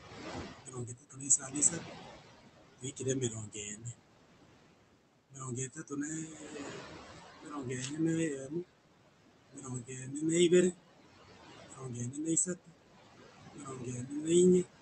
emerongo etato na isano na isato, twaikire emerongo ene. Emerongo etato naa eyee, emerongo ene na eyemo, emerongo ene na ibere, emerongo ene na isato emerongo ene na inye,